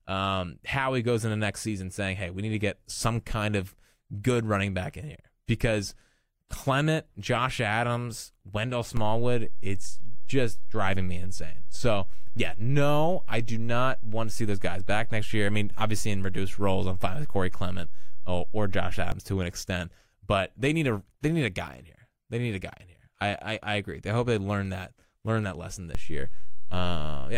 um, Howie goes into next season saying, hey, we need to get some kind of good running back in here because – Clement, Josh Adams, Wendell Smallwood, it's just driving me insane. So, yeah, no, I do not want to see those guys back next year. I mean, obviously, in reduced roles, I'm fine with Corey Clement or, oh, or Josh Adams to an extent, but they need a they need a guy in here. They need a guy in here. I, I, I agree. They hope they learn that learn that lesson this year. Uh, yeah.